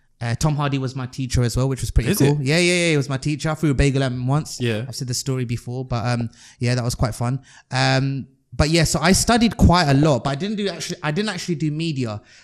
uh, Tom Hardy was my teacher as well, which was pretty Is cool. It? Yeah, yeah, yeah. He was my teacher. I threw a bagel at him once. Yeah. I've said the story before, but um, yeah, that was quite fun. Um, but yeah, so I studied quite a lot, but I didn't do actually. I didn't actually do media.